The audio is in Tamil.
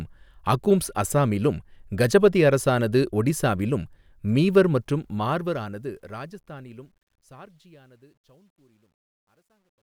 அகூம்ஸ் அஸ்ஸாமிலும் கஜபதி அரசானது ஒடிசாவிலும் மீவர் மற்றும் மார்வர் ஆனது ராஜஸ்தானிலும் சார்க்ஜியானது சௌன்பூரிலும் அரசாங்க